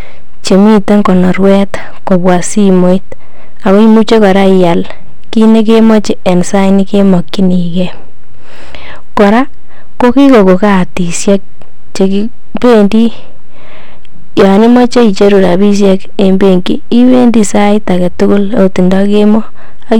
chemiten konorwet kobwa simoit ako imuche kora ial kit nekemoche eng' sait nekemokchenigei kora kokikon kadishek chekibendi yo imoche icheru rabishek eng' benki iwendi sait age tugul oot nda kemoi